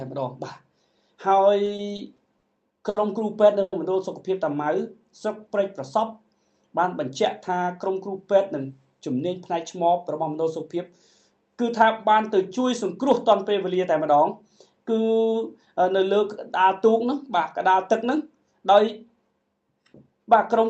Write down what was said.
ម្ដងបាទហើយក្រុមគ្រូពេទ្យនៅមណ្ឌលសុខភាពតាម៉ៅស្រុកព្រែកប្រសពបានបញ្ជាក់ថាក្រុមគ្រូពេទ្យនិងជំនាញផ្នែកឆ្មបរបស់មនោសុខភាព គឺថាបានទៅជួយ សង្គ្រោះតាន់ពេលវេលាតែម្ដង គឺនៅលើកដាលទូកហ្នឹង បាទកដាលទឹកហ្នឹងដោយបាទក្រុម